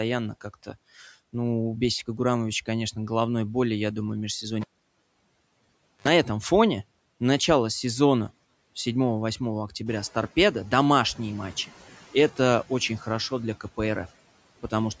постоянно как-то... Ну, у Бесика Гурамовича, конечно, головной боли, я думаю, в межсезонье на этом фоне начало сезона 7-8 октября с торпеда домашние матчи, это очень хорошо для КПРФ. Потому что